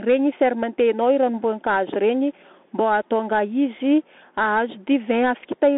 regny fermentenao i ranomboankazo regny mbô hahatonga izy hahazo di vin afaka